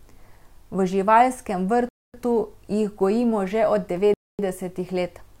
V živalskem vrtu jih gojimo že od devetdesetih let.